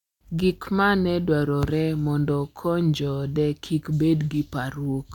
Gik ma ne dwarore mondo okony joode kik bed gi parruok